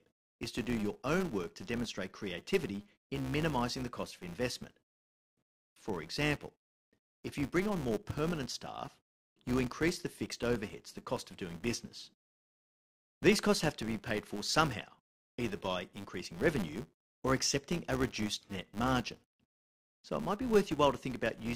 is to do your own work to demonstrate creativity in minimizing the cost of investment. For example, if you bring on more permanent staff, you increase the fixed overheads, the cost of doing business. These costs have to be paid for somehow, either by increasing revenue or accepting a reduced net margin. So it might be worth your while to think about using